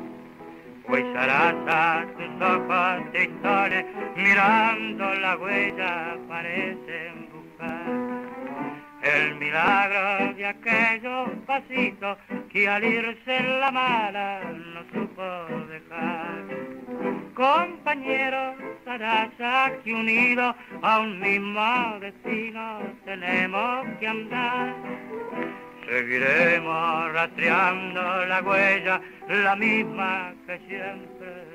huella, tus ojos tristones, mirando la huella parecen buscar el milagro de aquellos pasitos que al irse la mala no supo dejar. Compañeros, que unidos a un mismo destino tenemos que andar. Seguiremos rastreando la huella, la misma que siempre